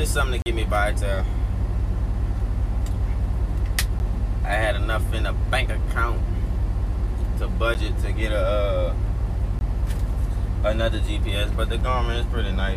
Just something to get me by till I had enough in a bank account to budget to get a uh, another GPS, but the Garmin is pretty nice.